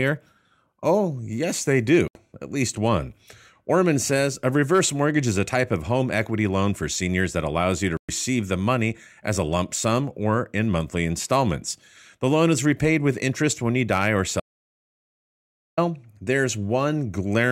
Oh, yes, they do, at least one. Orman says a reverse mortgage is a type of home equity loan for seniors that allows you to receive the money as a lump sum or in monthly installments. The loan is repaid with interest when you die or sell Well, there's one glaring